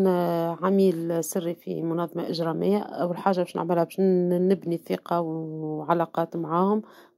عميل سري، نبدأ بالتخطيط الجيد. نحدد الأهداف ونتابع تحركات الأعداء.